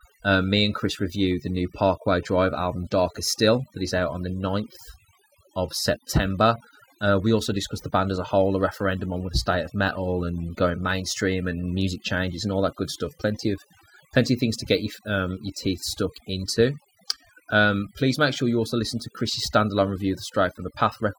Um, me and Chris review the new Parkway Drive album Darker Still that is out on the 9th of September. Uh, we also discuss the band as a whole, a referendum on with the state of metal and going mainstream and music changes and all that good stuff. Plenty of plenty of things to get your, um, your teeth stuck into. Um, please make sure you also listen to Chris's standalone review of the Stray and the Path record